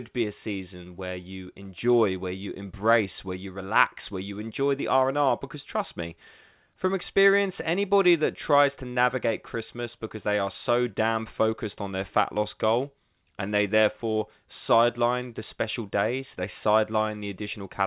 be a season where you enjoy, where you embrace, where you relax, where you enjoy the R&R because trust me, from experience, anybody that tries to navigate Christmas because they are so damn focused on their fat loss goal and they therefore sideline the special days, they sideline the additional